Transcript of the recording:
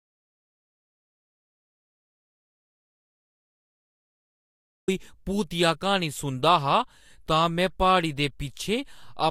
कोई भूतिया क्हानी सुनदी ही, तां में प्हाड़ी दे पिच्छें